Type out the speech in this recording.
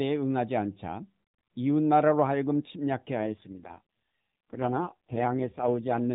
응하지 않자 이웃 나라로 하여금 침략해 야했습니다 그러나 대항에 싸우지 않는